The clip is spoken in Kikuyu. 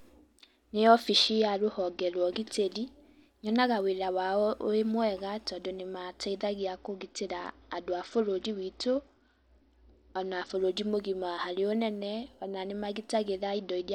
Nĩ obici ya rũhonge rwa ũgitĩri, nyonaga wĩra wao wĩ mwega tondũ nĩ mateithagia kũgitĩra andũ a bũrũri witũ, ona bũrũri mũgima harĩ ũnene, ona nĩ magitagĩra indo iria